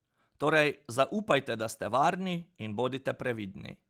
Torej, zaupajte, da ste varni in bodite previdni.